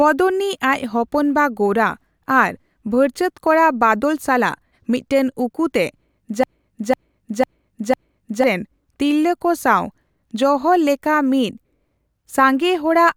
ᱯᱚᱫᱱᱱᱤ ᱟᱡ ᱦᱚᱯᱚᱱ ᱵᱟ ᱜᱳᱨᱟ ᱟᱨ ᱵᱷᱟᱹᱭᱪᱟᱹᱛ ᱠᱚᱲᱟ ᱵᱟᱫᱚᱞ ᱥᱟᱞᱟᱜ ᱢᱤᱫᱴᱟᱝ ᱩᱠᱩᱛᱮ ᱨᱮᱱ ᱛᱤᱨᱞᱟᱹ ᱠᱚ ᱥᱟᱣ ᱡᱚᱣᱦᱚᱨ ᱞᱮᱠᱟ ᱢᱤᱫ ᱥᱟᱜᱮᱦᱚᱲᱟᱜ